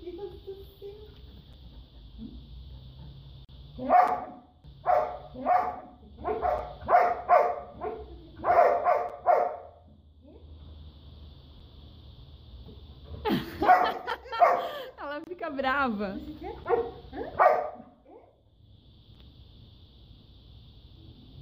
Deus do céu. Hum? Você quer? Você quer? ela fica brava.